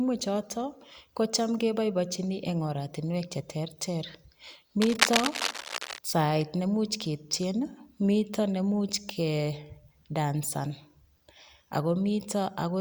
Tumwechotok kocham keboibochini eng oratinwek cheterter. Mito sait nemuch ketien, mito nemuch kedansan ako mito